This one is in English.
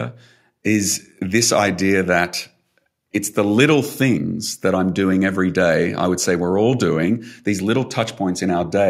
is this idea that it's the little things that I'm doing every day. I would say we're all doing these little touch points in our day